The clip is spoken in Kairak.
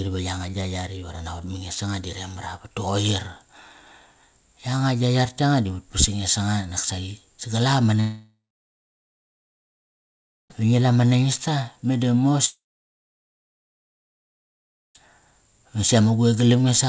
gri va yanga gia yar iva ra naqot ma nge sanga di re mara vat di qoir. Yanga gia yarsi sa darek da si roqori. Qoir mani va soqop sare samat ura varam. Ron gri va yanga gia yar iva ra naqot ma nge sanga di re mara vat di qoir. Yanga gia yar yanga di vat vasa nge sanga nasaqi. Sagal ak ama Va ngi la ma nangista, meda mos Vesi ama quegalam nge